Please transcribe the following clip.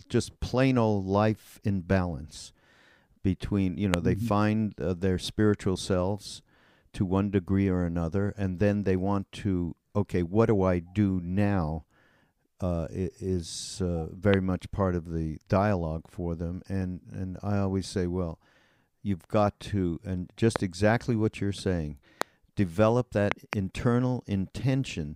just plain old life in balance between you know they mm-hmm. find uh, their spiritual selves to one degree or another and then they want to okay what do i do now uh, is uh, very much part of the dialogue for them and and i always say well you've got to and just exactly what you're saying develop that internal intention